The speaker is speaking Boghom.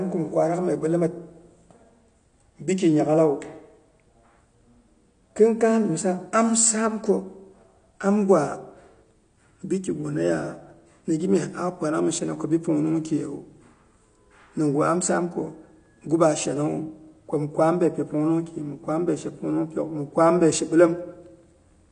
kum kwarak mye bilemət biki nya'ghalawu khinkai nimsa amsam ko am gwa bikiguna ya nigiinye ah kwanang mi shena ko bi pungnung kiyewu, nin gu am saam ko guba shenongnwu, ko mi kwa ambe pi pangnungki, mi kwa ambe she pungnung pyok, mi kwa ambe she pungnung pyok, mi kwambe shi bilem